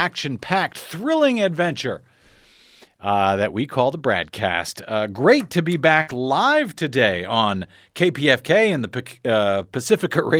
action packed, thrilling adventure uh, that we call the Bradcast. Uh, great to be back live today on KPFK in the uh, Pacifica